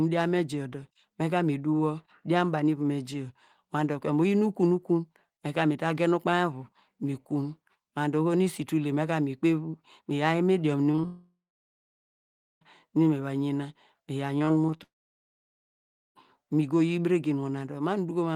mu, mu dian mu eji yor dor me ka mi duw wor me dian banu ivom eji yor ma dor oyin ikun ikun me ka mi ta gen ukpainy otu mi kun ma dor oho nu isi tul te me ka mi kpav, mi yaw ini idooni nu me va yena mi ya yon mu utor mi gogi beregena wor na dor, ma nu uduko